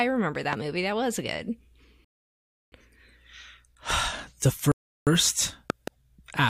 I remember that movie. That was good." The first app